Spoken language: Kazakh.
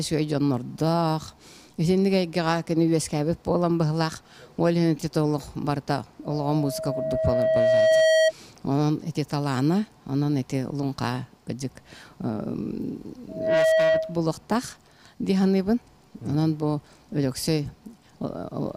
шөй жоннордаах итиндигейгега кини үескәбит болан быһылаах олинити толук барда олого музыка курдук болор боллади онон эти талаана онон эти луңка кыдык э, үескәбит болуктаах диханыбын онон бу өлөксөй